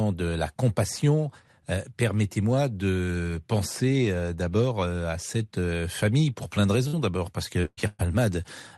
de la compassion, permettez-moi de penser d'abord à cette famille pour plein de raisons. D'abord parce que Pierre Palmade,